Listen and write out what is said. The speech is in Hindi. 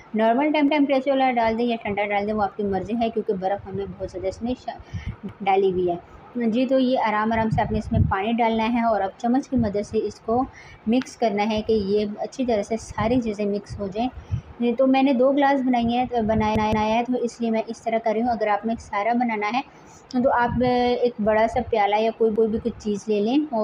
नॉर्मल टेम्परेचर वाला डाल दें या ठंडा डाल दें वो आपकी मर्ज़ी है क्योंकि बर्फ़ हमने बहुत ज़्यादा इसमें डाली हुई है जी तो ये आराम आराम से आपने इसमें पानी डालना है और अब चम्मच की मदद से इसको मिक्स करना है कि ये अच्छी तरह से सारी चीज़ें मिक्स हो जाएँ तो मैंने दो ग्लास बनाई है तो बनाया है तो इसलिए मैं इस तरह कर रही हूँ अगर आपने सारा बनाना है तो आप एक बड़ा सा प्याला या कोई भी कुछ चीज़ ले लें और